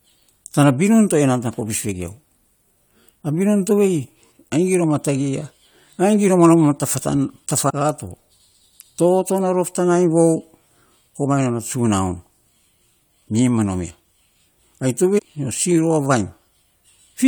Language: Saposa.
tana binun to aya tan kopis vigiau, a binun tovei iny gimroma tagei ya nom on ta fatan, ka to, toto na rof tan nainy vou komainy non e tsunaun yi ma nom ya, ai tovei nyo sing rou a vaviny fiis